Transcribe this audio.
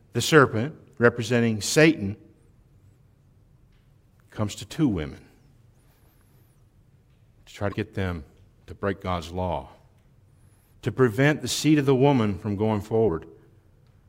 the serpent, representing Satan, comes to two women to try get them to break God's law, to prevent the seed of the woman from going forward.